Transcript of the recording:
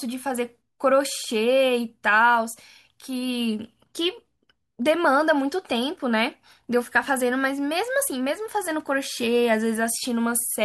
de fazer crochê e tal, que que demanda muito tempo, né? De eu ficar fazendo, mas mesmo assim, mesmo fazendo crochê, às vezes assistindo uma